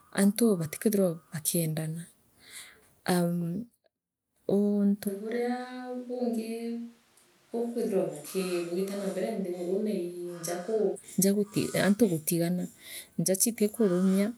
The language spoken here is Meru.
antu batik wathirwa bakendana. Umm, uuntu burea bungi bukwithirwa bugiita na mbere nthigurune ii nja kuu nja guti antu gutigana nja atiku